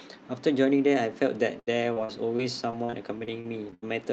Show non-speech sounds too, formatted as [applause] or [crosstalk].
[noise] after joining them I felt that there was always someone accompanying me no matter